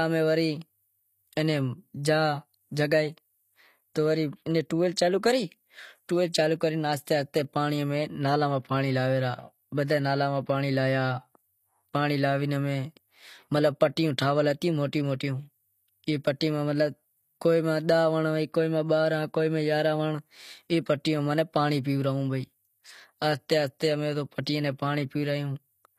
ٹیوب ویل چالو کری آہستے آہستے بدہا نالا ماں پانڑی لاواں رہا، پٹیوں ٹھاول ہتیوں کوئی ماں ڈاہ ونڑ ہوئیں کوئی میں پندرینہں تو وڑی پٹیوں میں